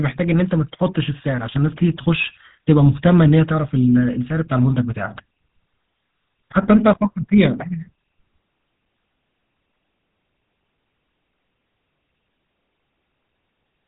محتاج ان انت ما تحطش السعر عشان ناس كتير تخش تبقى مهتمه ان هي تعرف ال- السعر بتاع المنتج بتاعك حتى انت فكر فيها